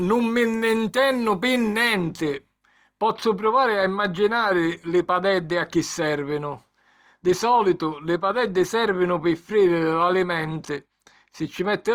nun mi nn'intennu pi nenti. Pozzu pruvari a imaginari li padeddi a chi sèrvinu. Di sòlitu, li padeddi sèrvinu pi frijiri l'alimenti. Si ci metti